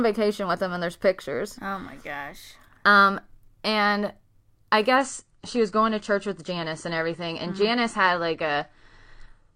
vacation with them, and there's pictures. Oh my gosh. Um, and I guess she was going to church with Janice and everything, and mm-hmm. Janice had like a,